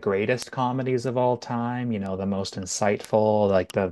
greatest comedies of all time, you know, the most insightful, like the,